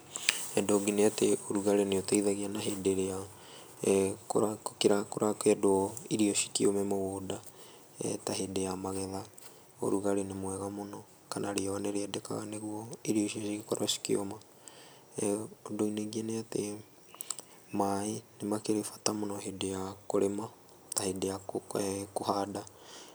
Ũndũ ũngĩ nĩ atĩ ũrugarĩ nĩ ũteithagia na hĩndĩ ĩrĩa kũrakĩendwo irio cikĩũme mũgũnda, ta hĩndĩ ya magetha ũrugarĩ nĩ mwega mũno, kana rĩũa nĩ rĩendekaga nĩguo irio cigĩkorwo cikĩũma. Ũndũ ningĩ nĩ atĩ maaĩ nĩ makĩrĩ bata mũno hĩndĩ ya kũrĩma na hĩndĩ ya kũhanda,